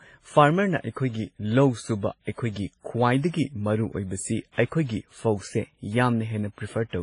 ꯐꯥꯔꯃꯔꯅ ꯑꯩꯈꯣꯏꯒꯤ ꯂꯧ ꯁꯨꯕ ꯑꯩꯈꯣꯏꯒꯤ ꯈ꯭ꯋꯥꯏꯗꯒꯤ ꯃꯔꯨ ꯑꯣꯏꯕꯁꯤ ꯑꯩꯈꯣꯏꯒꯤ ꯐꯧꯁꯦ ꯌꯥꯝꯅ ꯍꯦꯟꯅ ꯄ꯭ꯔꯤꯐꯔ